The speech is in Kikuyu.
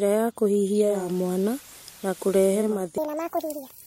ya kũhihia ya mwana na kũrehe mathĩna ma kũhihia.